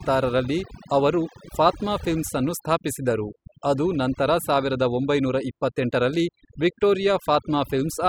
ಇಪ್ಪತ್ತಾರರಲ್ಲಿ, ಅವರು ಫಾತ್ಮಾ ಫಿಲ್ಮ್ಸ್ ಅನ್ನು ಸ್ಥಾಪಿಸಿದರು, ಅದು ನಂತರ ಸಾವಿರದ ಒಂಬೈನೂರ ಇಪ್ಪತ್ತೆಂಟರಲ್ಲಿ ವಿಕ್ಟೋರಿಯಾ ಫಾತ್ಮಾ ಫಿಲ್ಮ್ಸ್